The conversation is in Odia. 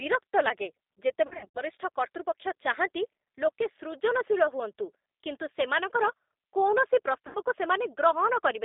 ବିରକ୍ତ ଲାଗେ, ଯେତେବେଳେ ବରିଷ୍ଠ କର୍ତ୍ତୃପକ୍ଷ ଚାହାଁନ୍ତି ଲୋକେ ସୃଜନଶୀଳ ହୁଅନ୍ତୁ, କିନ୍ତୁ ସେମାନଙ୍କର କୌଣସି ପ୍ରସ୍ତାବକୁ ସେମାନେ ଗ୍ରହଣ କରିବେ